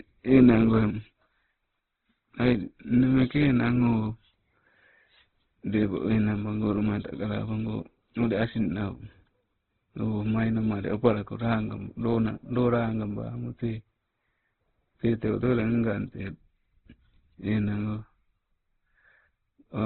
nne meke enang o, lepo enang bangoo, lomaitai kalapango, oule osinau o mai namale opalako laga loona loo logabama te. Te teu te ule ngang te, enang oh